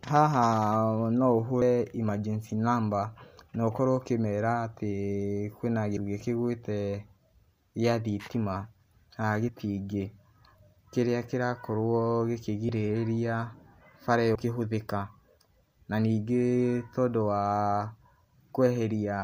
Haha no ũhũre emergency number no ũkorwo ũkĩmeera atĩ kwĩna gĩtugĩ kĩgwĩte gĩa thitima, kana gĩtingĩ kĩrĩa kĩrakorwo gĩkigirĩrĩria bara iyo gũkĩhũthĩka, na ningĩ tondũ wa kweheria